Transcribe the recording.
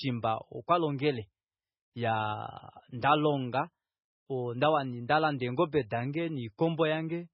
moushimba okwalongele iyaa ndalonga ndalanda eengobe dange noikombo yange